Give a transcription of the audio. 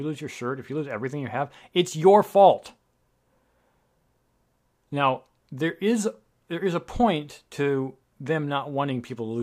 lose your shirt, if you lose everything you have, it's your fault. Now, there is there is a point to them not wanting people to lose